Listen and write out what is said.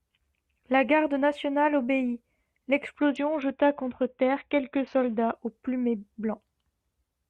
La garde nationale obéit: l'explosion jeta contre terre quelques soldats au plumet blanc.